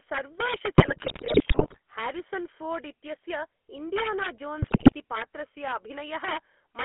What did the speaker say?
सर्वेषु चलच्चित्रेषु Harrison Ford इत्यस्य इण्डियाना जोन्स् इति पात्रस्य अभिनयः